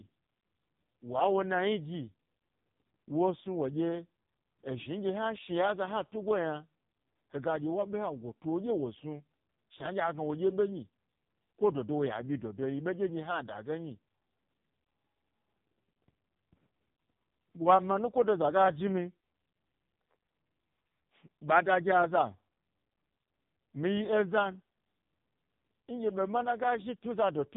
wo nayi gi wo snuwo ɗye ezhni nɗye hnia shni yna, eza hna tugo yna hega ɗye wa ɓe hna go tu wo ɗye wo snu shna a gna wo ɗye ɓe nyi ko dodo wo ya ɓyi dodo yi ɓe ɗye hna dage nyi. Mi anukoda za ga jnimi ɓa da gi aza, mi yi ezan nɗye ɓe mana ga zhi tu eza do